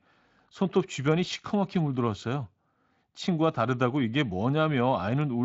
손톱 주변이 시커멓게 물들었어요. 친구와 다르다고 이게 뭐냐며 아이는